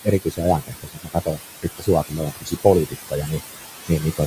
erityisen ajankohtaisesti, mä katson Ritva Sua, kun me ollaan tämmöisiä poliitikkoja, niin, niin, niin tota,